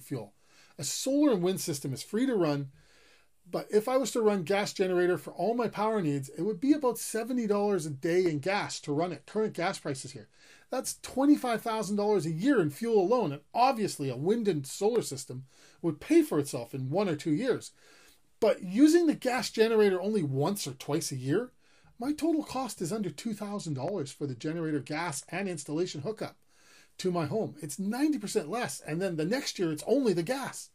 fuel. A solar and wind system is free to run but if I was to run gas generator for all my power needs, it would be about $70 a day in gas to run at current gas prices here. That's $25,000 a year in fuel alone, and obviously a wind and solar system would pay for itself in one or two years. But using the gas generator only once or twice a year, my total cost is under $2,000 for the generator gas and installation hookup to my home. It's 90% less, and then the next year it's only the gas.